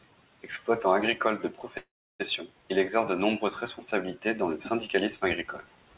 Exploitant agricole de profession, il exerce de nombreuses responsabilités dans le syndicalisme agricole.